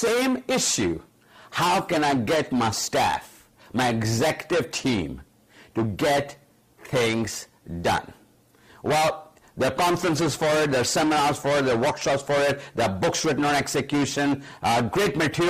same issue. How can I get my staff, my executive team, to get things done? Well, there are conferences for it, there are seminars for it, there are workshops for it, there are books written on execution, uh, great material